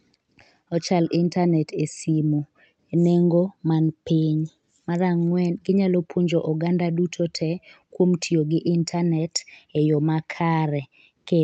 ochal intanet e simu e nengo man piny. Marang'wen, inyalo puonjo oganda duto te kuom tiyo gi intanet e yo makare.